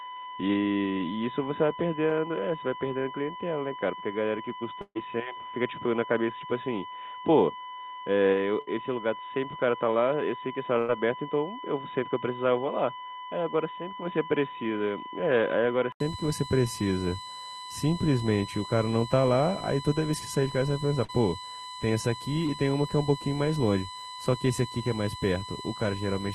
E, e isso você vai perdendo, é, você vai perdendo clientela, né, cara? Porque a galera que costuma ir sempre fica, tipo, na cabeça, tipo assim, pô, é, eu- esse lugar sempre o cara tá lá, eu sei que essa hora tá aberta, então eu sempre que eu precisar eu vou lá. Aí agora sempre que você precisa, é, aí agora sempre que você precisa, simplesmente o cara não tá lá, aí toda vez que sair de casa você vai pensar, pô, tem essa aqui e tem uma que é um pouquinho mais longe. Só que esse aqui que é mais perto, o cara geralmente